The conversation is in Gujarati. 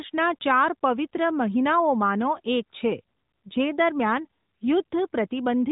વર્ષના ચાર પવિત્ર મહિનામાંનો એક છે જે દરમિયાન યુદ્ધ પ્રતિબંધિત